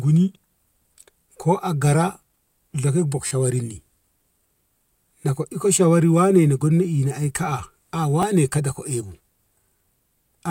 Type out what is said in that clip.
guni ko a gara laka boksha wurin ni naka iko shawarni wane gonni ina ka`a a wane kada ka ebu a